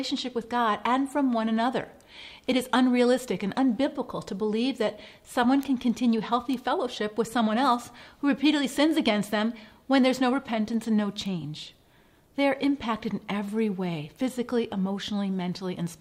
relationship with God and from one another. It is unrealistic and unbiblical to believe that someone can continue healthy fellowship with someone else who repeatedly sins against them when there's no repentance and no change. They're impacted in every way physically, emotionally, mentally, and